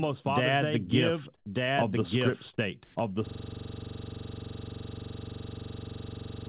almost Father's Day. Give dad the gift of the script state